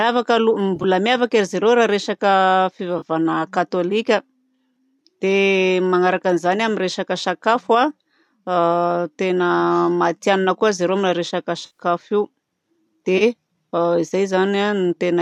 miavaka aloha. Mbola miavaka izy ireo raha resaka fivavahana katôlika dia manampy an'izany amin'ny resaka sakafo tena matihanina koa amin'ny resaka sakafo io. Dia izay zany no tena